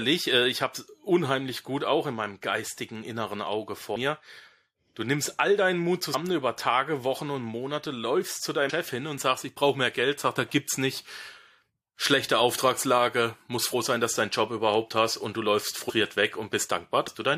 äh, ich habe es unheimlich gut auch in meinem geistigen inneren Auge vor mir, Du nimmst all deinen Mut zusammen über Tage, Wochen und Monate, läufst zu deinem Chef hin und sagst, ich brauche mehr Geld, sagt er, gibt's nicht. Schlechte Auftragslage, muss froh sein, dass du deinen Job überhaupt hast und du läufst frustriert weg und bist dankbar, dass du deinen